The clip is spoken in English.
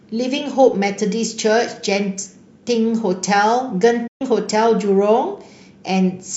Living Hope Methodist Church Hotel Genting Hotel Jurong and